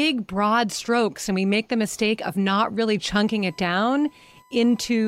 big broad strokes and we make the mistake of not really chunking it down into